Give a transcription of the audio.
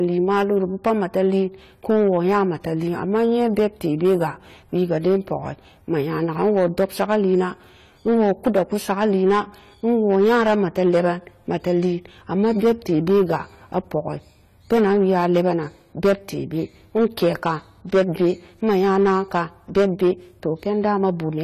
lee malori bu pat ma tee lee amma e nya yan tee bee ga wee ga dai e boki, e woo dop saki leen, a ma kudaku sakiipe na a woo nya ma ma te leben a tee lee amma beb tebega pennan wee a leben nan beb tee bee e pee kan beb tebe e ma naken. kan beb be toh pen da ma boo